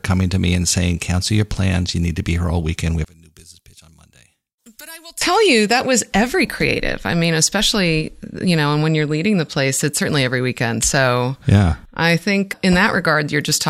coming to me and saying, cancel your plans. You need to be here all weekend. We have a new business pitch on Monday. But I will tell you that was every creative. I mean, especially, you know, and when you're leading the place, it's certainly every weekend. So, yeah. I think in that regard you're just